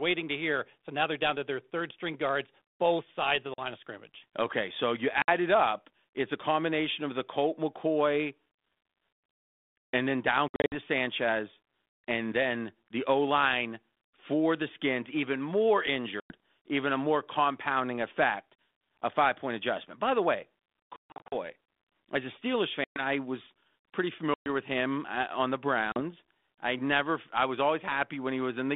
waiting to hear. So now they're down to their third string guards, both sides of the line of scrimmage. Okay, so you add it up. It's a combination of the Colt McCoy and then downgrade to Sanchez, and then the O line for the Skins even more injured, even a more compounding effect, a five point adjustment. By the way, Colt McCoy, as a Steelers fan, I was pretty familiar with him uh, on the Browns. I never, I was always happy when he was in the